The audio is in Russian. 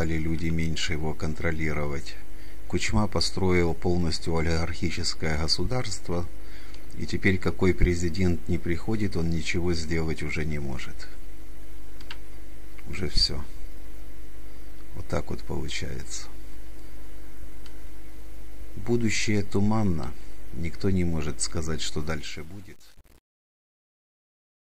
люди меньше его контролировать. Кучма построил полностью олигархическое государство, и теперь какой президент не приходит, он ничего сделать уже не может уже все. Вот так вот получается. Будущее туманно. Никто не может сказать, что дальше будет. Тут уже как